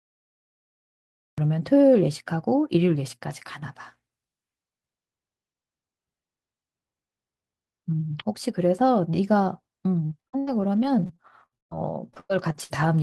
그러면 토요일 예식하고 일요일 예식까지 가나 봐. 음, 혹시 그래서 네가 음, 한다 그러면 어, 그걸 같이 다음